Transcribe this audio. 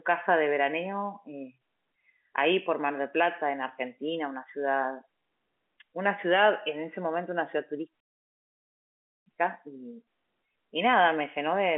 casa de veraneo, eh, ahí por Mar del Plata, en Argentina, una ciudad, una ciudad, en ese momento una ciudad turística y, y nada, me llenó de,